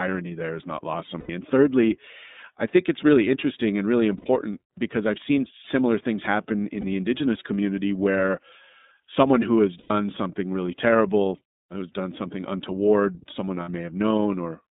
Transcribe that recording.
irony there is not lost on And thirdly, I think it's really interesting and really important because I've seen similar things happen in the indigenous community where someone who has done something really terrible who's done something untoward, someone I may have known, or